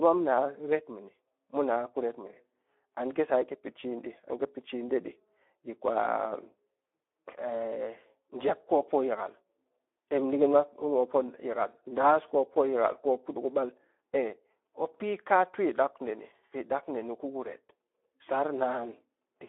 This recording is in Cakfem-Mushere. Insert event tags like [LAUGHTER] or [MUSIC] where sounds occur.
Kuma mɨ na ret mɨ ni mɨna kuret mɨni, ann sake pe ciin ɗii ann kɨ pe ciin ɗii yikwa [HESITATION] njep ku mop poo yakal emnikɨnna kumop poo yakal, ɗaas kumop poo yakal ku mop ku kuɗi ku ɓal, mop pee kaatu yi kwe ɗaak ɗeni pe ɗaakɗe ni ku kuret, sar naan